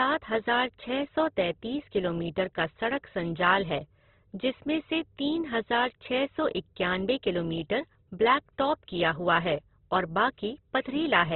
सात हज़ार छ सौ तैंतीस किलोमीटर का सड़क संजाल है जिसमें से तीन हज़ार छह सौ इक्यानबे किलोमीटर ब्लैक टॉप किया हुआ है और बाकी पथरीला